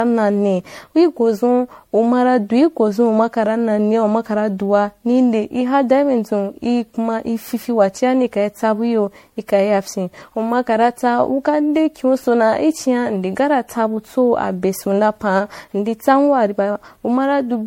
nane igozun, umara dui gozun uma kara nane’a uma kara dua ni n de ihadai ben zun i kuma ififi wachia nikai tsabui yo ikas yapyin, uma kara tsaa uka n de kin uso dan nrigaa na tsabutso abeson n na pan’a n ditsam waa ri ba, umara du